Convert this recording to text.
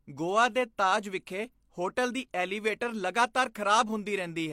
ਗੋਆ ਦੇ ਤਾਜ ਵਿਖੇ ਹੋਟਲ ਦੀ ਐਲੀਵੇਟਰ ਲਗਾਤਾਰ ਖ਼ਰਾਬ ਹੁੰਦੀ ਰਹਿੰਦੀ